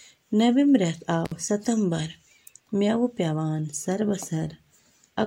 नविम रेत आव सतम्बर मेव पेवान सर्वसर